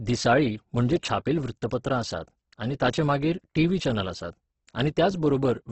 दिसाळीं, म्हणजे छापील वृत्तपत्रां आसात आनी ताचे नंतर मागीर टीव्ही चॅनल आसात, आनी त्याचबरोबर